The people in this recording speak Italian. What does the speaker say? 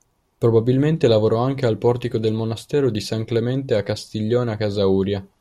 Probabilmente lavorò anche al portico del monastero di San Clemente a Castiglione a Casauria.